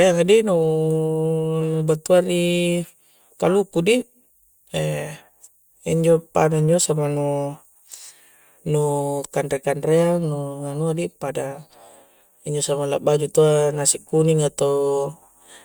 di' nu' battua ri kaluku di' e' injo' pada injo' samang nu', nu' kanre-kanreang nu' anua di' pada' samang la baju' tawwa nasi kuninga atau